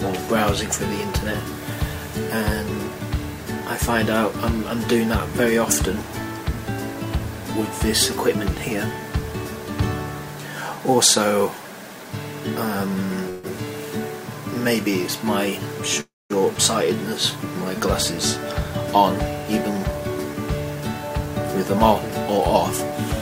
or browsing through the internet and I find out I'm, I'm doing that very often with this equipment here. Also, um, maybe it's my short-sightedness, my glasses on, even with them on or off.